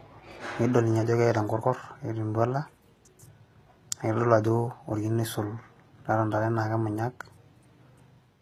naidol ninye ajo keeta enkorkorr keeta entuala nakitodolu ajo orkine oisul tiatua intare naa kemunyak